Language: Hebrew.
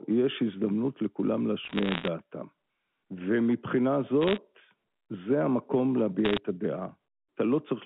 יש הזדמנות לכולם להשמיע את דעתם. ומבחינה זאת, זה המקום להביע את הדעה. אתה לא צריך